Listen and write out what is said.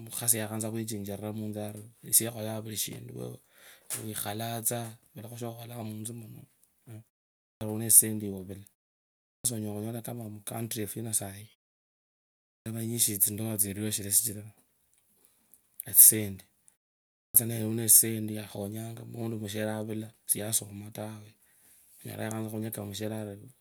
yakhanza khwichinjira mutsu are, esie ekhulanga vuri eshindu, wikhalaa tsaa, shivalakho shokholanga mutsu muno, khare unetsisendi ewe uvula sasaonyala khunyola kama mucountry. Yefu ino sai, vanyinji tsindua tsirishire, kachira tsisendi musatsa niye unatsisendi, alhonyanga, aundi musheve avula siyasoma taa, onyala yakhatsa khunyaka musheve